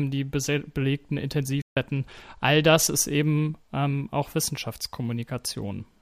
haben die belegten Intensivbetten. All das ist eben ähm, auch Wissenschaftskommunikation.